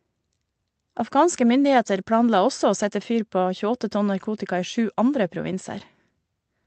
Afghanske myndigheter planla også å sette fyr på 28 tonn narkotika i sju andre provinser.